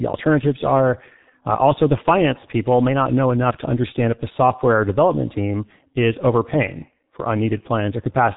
the alternatives are. Uh, also, the finance people may not know enough to understand if the software or development team is overpaying for unneeded plans or capacity,